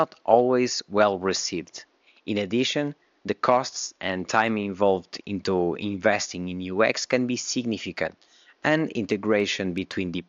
not always well received. In addition, the costs and time involved into investing in UX can be significant, and integration between